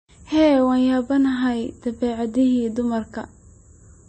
Hee! wanyabanhy dhabecadhi dumarka.